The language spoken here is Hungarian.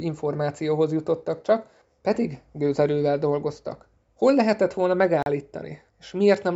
információhoz jutottak csak, pedig gőzerővel dolgoztak. Hol lehetett volna megállítani, és miért nem